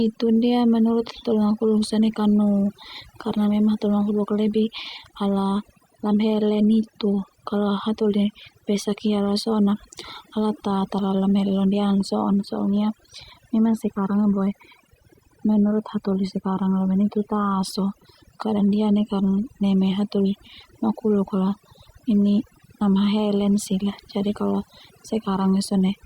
Nitu ndia menurut hatoli makhuluk sone kanu karna memang hatoli makhuluk lebih ala lamhele nitu. Kalo hatoli besak ia sone ala ta talalu lamhele londia anan so'on soalnya memang sekarang ia boe menurut hatoli sekarang ialah boe nitu ta so ka'da ndia kerna neme hatoli makhuluk ini lamhehelen sila jadi kalo sekarang ia sone